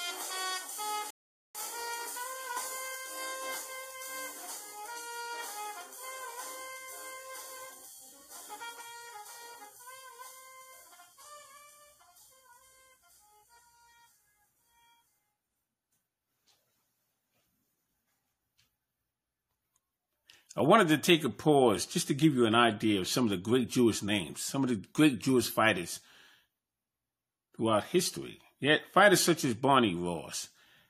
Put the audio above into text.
I wanted to take a pause just to give you an idea of some of the great Jewish names, some of the great Jewish fighters throughout history. Yet fighters such as Barney Ross